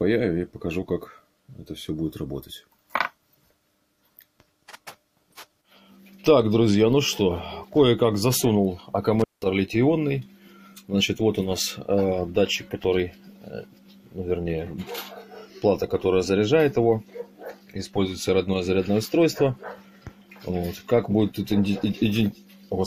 запаяю и покажу, как это все будет работать. Так, друзья, ну что, кое-как засунул аккумулятор литионный. Значит, вот у нас э, датчик, который э, ну, вернее, плата, которая заряжает его, используется родное зарядное устройство. Вот. Как будет тут